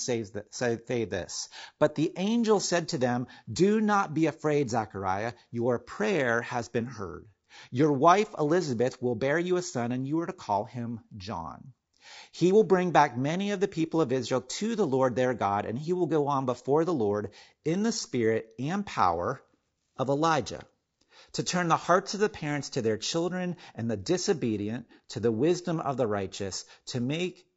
says that, say this. But the angel said to them, Do not be afraid, Zechariah, your prayer has been heard. Your wife Elizabeth will bear you a son, and you are to call him John. He will bring back many of the people of Israel to the Lord their God, and he will go on before the Lord in the spirit and power of Elijah to turn the hearts of the parents to their children and the disobedient to the wisdom of the righteous, to make